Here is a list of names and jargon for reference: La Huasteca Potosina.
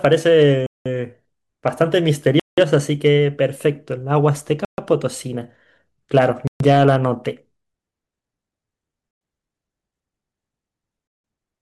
parece bastante misterioso, así que perfecto. La Huasteca Potosina. Claro, ya la noté.